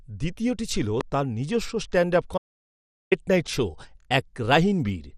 দ্বিতীয়টি ছিল তাঁর নিজের stand up late night show, এক রাহিন বীর।